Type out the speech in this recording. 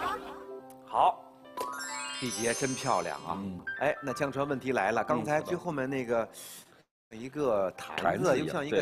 好，毕节真漂亮啊！哎，那江川，问题来了，刚才最后面那个，一个坛子，又像一个